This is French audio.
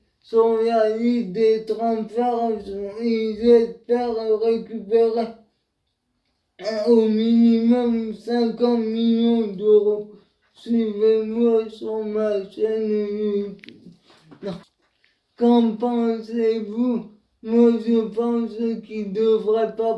sont la liste des transferts, ils espèrent récupérer au minimum 50 millions d'euros. Suivez-moi sur ma chaîne YouTube. Qu'en pensez-vous Moi je pense qu'il devrait pas